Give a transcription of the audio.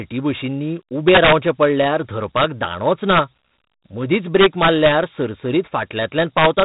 City बशींनी उबे रावचें पडल्यार धरपाक दांडोच ना. मदींच ब्रेक माल्ल्यार सरसरीत फाटल्यांतल्यान पावतात